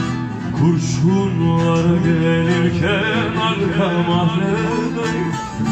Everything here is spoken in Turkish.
Kurşunlara gelirken arka mahlede